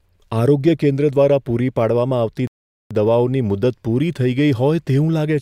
આરોગ્ય કેન્દ્ર દ્વારા પૂરી પાડવામાં આવતી દવાઓની મુદત પૂરી થઈ ગઈ હોય તેવું લાગે